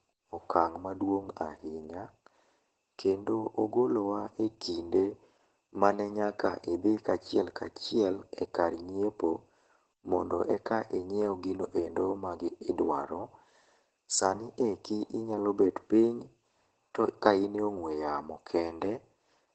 okang' maduong' ahinya. Kendo ogolowa e kinde mane nyaka idhi kachiel kachiel ekar nyiepo mondo eka inyiew gino endo ma idwaro. Sani eki inyalo bet piny ka in e ong'ue yamo kende,